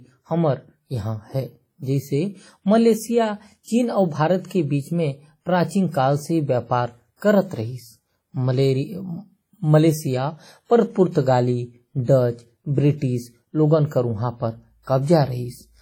प्राचीन काल ले व्यापार के केंद्र के रूप म सुरू होइस। यूरोपीय मनके आगमन के बाद मलक्का ल व्यापार के महत्वपूर्ण बंदरगाह बनाये गिस। बाद म